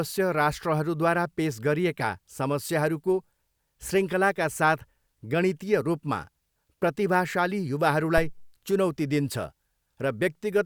सदस्य राष्ट्रहरूद्वारा पेस गरिएका समस्याहरूको शृङ्खलाका साथ गणितीय रूपमा प्रतिभाशाली युवाहरूलाई चुनौती दिन्छ, र व्यक्तिगत